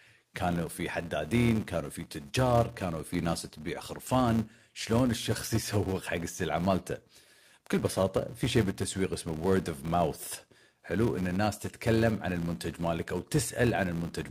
كانوا في حدادين كانوا في تجار كانوا في ناس تبيع خرفان شلون الشخص يسوق حق السلعه مالته بكل بساطه في شيء بالتسويق اسمه وورد اوف ماوث حلو ان الناس تتكلم عن المنتج مالك او تسال عن المنتج